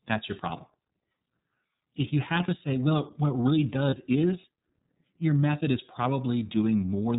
that's your problem. If you have to say, well, what it really does is your method is probably doing more